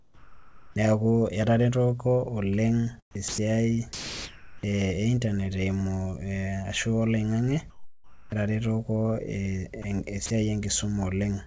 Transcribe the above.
neeku etaretoko oleng esiai eh e internet eimu ashu oloing'ang'e etaretoko eh esiai enkisuma oleng